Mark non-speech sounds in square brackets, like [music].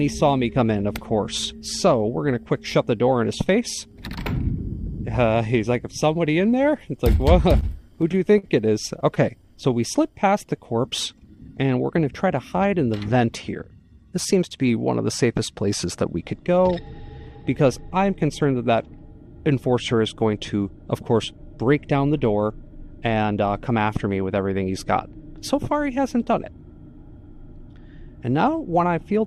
he saw me come in, of course. So we're going to quick shut the door in his face uh, he's like, somebody in there? It's like, well, [laughs] who do you think it is? Okay, so we slip past the corpse and we're going to try to hide in the vent here. This seems to be one of the safest places that we could go because I'm concerned that that enforcer is going to, of course, break down the door and uh, come after me with everything he's got. So far, he hasn't done it. And now, when I feel